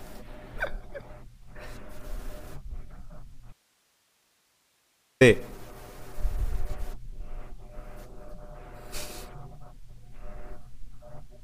Sí.